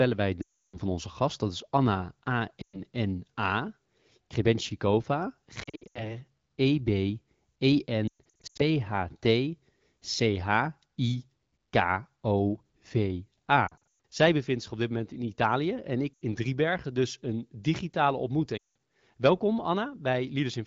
wij de van onze gast, dat is Anna A-N-N-A. Krebenchikova, G-R-E-B-E-N-C-H-T-C-H-I-K-O-V-A. Zij bevindt zich op dit moment in Italië en ik in Driebergen, dus een digitale ontmoeting. Welkom Anna bij Leaders in